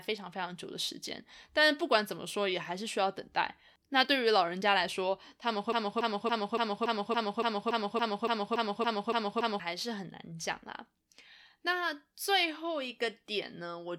非常非常久的时间。但是不管怎么说，也还是需要等待。那对于老人家来说，他们会还是很难讲啊。那最后一个点呢，我